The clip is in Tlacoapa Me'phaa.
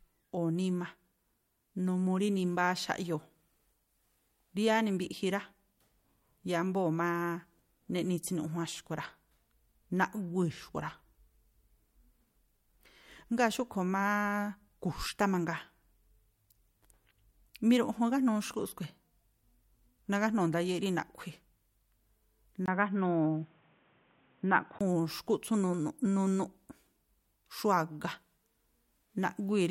o̱ níma, numuu rí nimbáá xáꞌyoo̱. Rí yáá nimbiꞌji rá, yámbóo̱ mááá neꞌnii̱ tsinuꞌjuan xkui̱ rá. Naꞌguii̱ xkui̱ rá. Ngáa̱ xúꞌkhui̱ mááá ku̱xtá mangaa, miruꞌjun igájnuu xkúꞌ skui̱, nagájnuu̱ ndayéꞌ rí naꞌkhui̱, nagájnuu̱ naꞌkhuu̱n xkúꞌ tsú nunuꞌ, xú a̱ga, naꞌguii̱